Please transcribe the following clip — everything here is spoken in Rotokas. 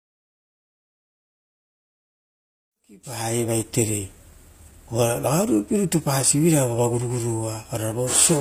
evaitei osiora vaitere tokipa evaitere ova ragai oruopie rutu pasivere vova guroguroa ora vo so